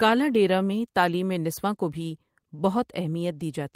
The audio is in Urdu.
کالا ڈیرہ میں تعلیم نسواں کو بھی بہت اہمیت دی جاتی